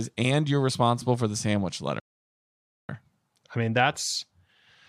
and you're responsible for the sandwich letter. I mean, that's